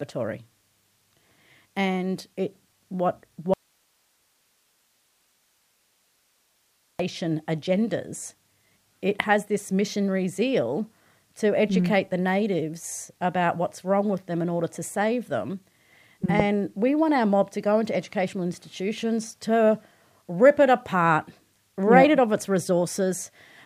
emancipatory. And it what education agendas, it has this missionary zeal to mm. educate mm. the natives about what's wrong with them in order to save them. Mm. And we want our mob to go into educational institutions to rip it apart it of its resources,